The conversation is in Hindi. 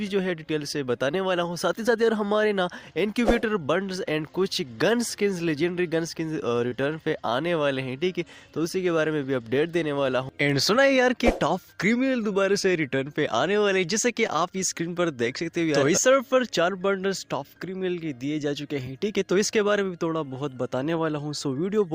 भी जो है डिटेल से बताने वाला हूँ साथ ही साथ यार हमारे ना इनक्यूबेटर बर्नर्स एंड कुछ gun skin legendary gun skin return पे आने वाले हैं ठीक है तो उसी के बारे में भी अपडेट देने वाला हूँ एंड सुना है यार कि टॉप क्रिमिनल दोबारा से रिटर्न पे आने वाले जैसे कि आप इस स्क्रीन पर देख सकते हो यार तो इस सर्व पर चार बर्नर टॉप क्रिमिनल के दिए जा चुके हैं ठीक है तो इसके बारे में थोड़ा बहुत बताने वाला हूँ सो वीडियो